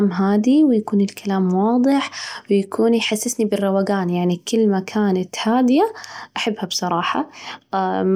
هادي ويكون الكلام واضح، ويكون يحسسني بالروجان ،يعني كل ما كانت هادية أحبها بصراحة، اما